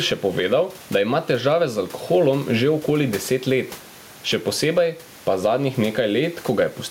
še povedal, da ima težave z alkoholom že okoli deset let, še posebej pa zadnjih nekaj let, ko ga je